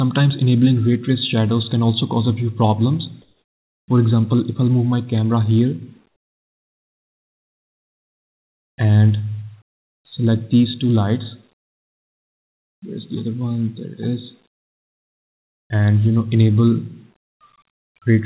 sometimes enabling ray trace shadows can also cause a few problems for example if I'll move my camera here and select these two lights where's the other one there it is and you know enable ray